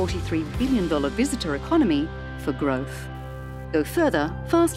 billion visitor economy for growth. Go further, faster